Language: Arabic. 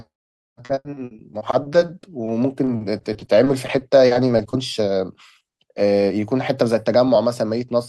مكان محدد وممكن تت- تتعمل في حته يعني ما تكونش آه، يكون حته زي التجمع مثلا مدينه نصر